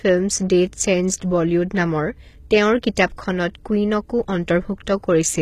Films that changed Bollywood'' নামৰ তেওঁৰ কিতাপখনত কুইনকও অন্তৰ্ভুক্ত কৰিছিল।